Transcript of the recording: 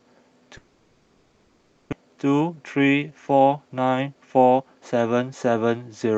two three four nine four seven seven zero